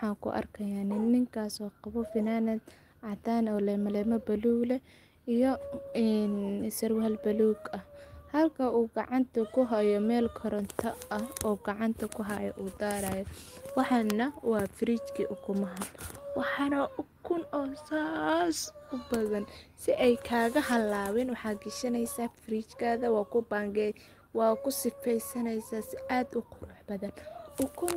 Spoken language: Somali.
waxan ku arki haya nin, ninkas oo qawo fananad cadan ah oo lema lema balug leh iyo sarwal balug ah, halka u gacanta ku hayo meel koronta ah ayu gacanta ku haya u daraya, waxana waa firijki ukumaha, waxan oo ukun oo sas u badan si ee kaga halawin waxaa gashaneysa firijkaga waa ku bangeyni waa ku sifeysaneysa si qurux badan, ukunta